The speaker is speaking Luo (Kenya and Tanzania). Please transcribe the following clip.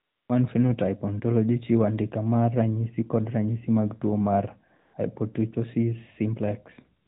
Human Phenotype Ontology chiwo andike mar ranyisi kod ranyisi mag tuo mar Hypotrichosis simplex.